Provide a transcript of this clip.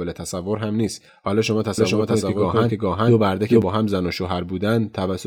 تصور هم نیست حالا شما تصور کنید که گاهن دو برده که با هم زن و شوهر بودن توسط